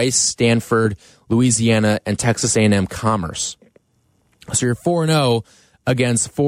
Stanford, Louisiana, and Texas A&M Commerce. So you're 4 0 against four